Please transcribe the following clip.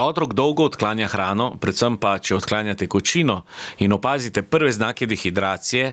otrok dolgo odklanja hrano, predvsem pa, če odklanja tekočino in opazite prve znake dehidracije,